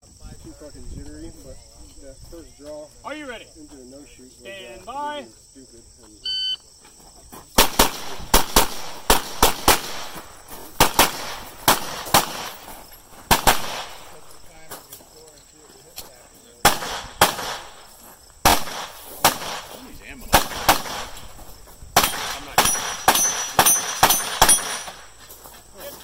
fucking jittery, but that first draw. Are you ready? Into the no shoot. Stand was, uh, by. stupid.